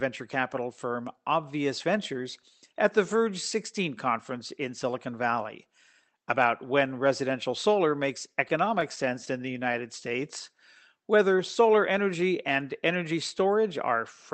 venture capital firm Obvious Ventures, at the Verge 16 conference in Silicon Valley about when residential solar makes economic sense in the United States, whether solar energy and energy storage are